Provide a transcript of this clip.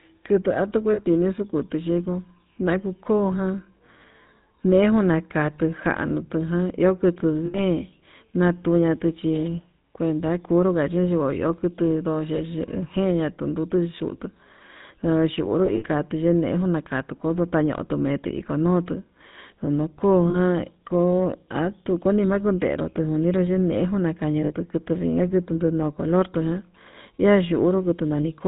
Kutu atuu kuetinexu kutuyenguo nakoján nejo nakatuján ehu kutuu nden natuñatu chí kuenta kunruka chechoyo akuyo ye ye'e yenatu natuyutu ndayunru ikate, endejo katu kodo tuña'a ña'a tukemetu ndutu ndonokojan ko'o atuu konima kunderú, tuun ndero yenejo nakañatuu tukutu kuini ndenkunu no'o color tañayunru kutuu nani